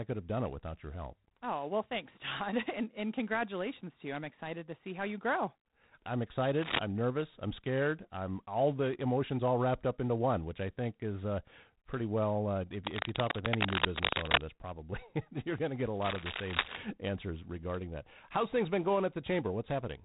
could have done it without your help oh well thanks todd and, and congratulations to you i'm excited to see how you grow I'm excited. I'm nervous. I'm scared. I'm all the emotions all wrapped up into one, which I think is uh, pretty well. Uh, if, if you talk with any new business owner, that's probably you're going to get a lot of the same answers regarding that. How's things been going at the chamber? What's happening?